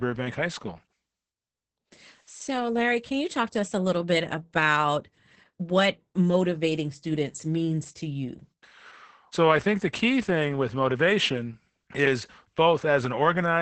Burbank High School. So, Larry, can you talk to us a little bit about what motivating students means to you? So I think the key thing with motivation is both as an organizer